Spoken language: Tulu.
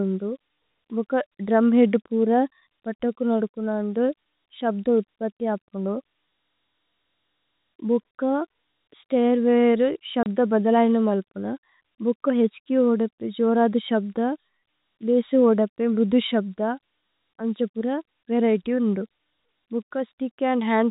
ഉന്ദു മുക്ക ദ്രുമ്। ഹേഅദ് പുര പതകു നോദുകുനന്ദു ശബ്ദ ഉത്പഥി അപനു। മുക്ക സ്തൈര് വരു, ശബ്ദ ബദലയന മല്പുന മുക്ക। ഹ്ക് ഓദപ്പേ, ജോരദു ശബ്ദ, ലചേ ഓദപ്പേ, വ്രുദു ശബ്ദ। അന്ഛ പുര വരിഏത്യ് ഉന്ദു മുക്ക സ്തിച്ക് അന്ദ് ഹന്ദ്।